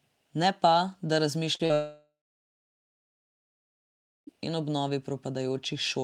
Ne pa, da razmišlja in obnovi propadajočih šol.